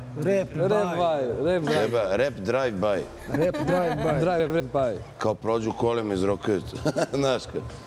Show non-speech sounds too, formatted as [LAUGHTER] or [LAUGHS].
Rap, rap by. Rap by. Rap, drive by. Rap drive by. drive rap by. Kao prođu kolem iz rokevita. [LAUGHS] Znaš kao.